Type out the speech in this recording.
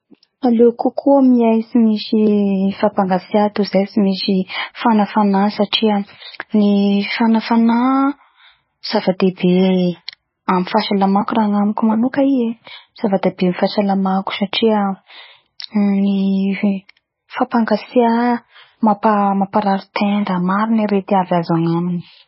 La mbo aleo miay tsy misy fapangatsia toy zay tsy misy fahafana satria ny hafana mety amy fahasalamako kokoa en plus ny zay ny hafana fanafana tsy misy arapasalama noho ny fapangatsia; ny fapangantsia mitondra arety maro isakarazany la ohatsy ka diso mihina azy i.